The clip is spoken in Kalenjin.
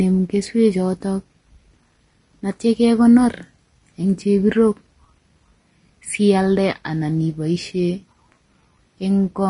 keswek choton aitya kekonor en chebirok sialde anan iboisien en